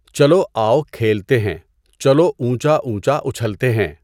چلو آؤ کھیلتے ہیں، چلو اونچا اونچا اُچھلتے ہیں!